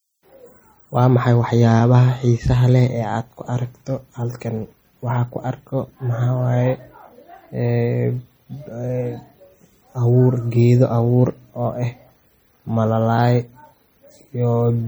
Wa maxaay waax yabaha xiisaha leh o aad ku aragto, waxa ku arko maxa waye ee ee abuur, geedo, abuur o ah maalalay iyo